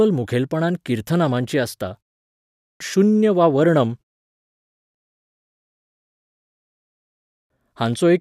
मुखेलपणान कीर्थनामांची आसता, शून्य वा वर्णम, हांचो एक